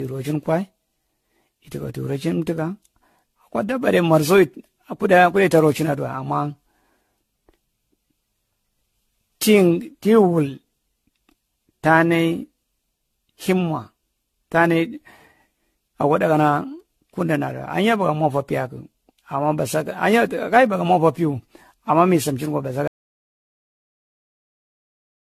rochin kwae itukwa ti rochim umtiki kwaɗɗuwae amma tie tiwul taanai chimma taa nai abu nakana kuuda dan aɗa; aɗuwaw ahinyae bakamwa irra piyaaku ammabasakan, kai bakamwauvvah piwu amma misimchin kwa basakan